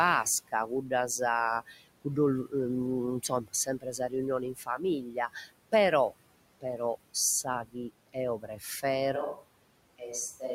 Pasca, cuddas cuddos insomma sempre sa reunione in familia, però però sa chi eo preferzo est